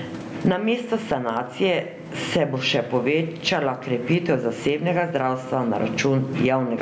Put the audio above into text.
Namesto sanacije se bo še povečala krepitev zasebnega zdravstva na račun javnega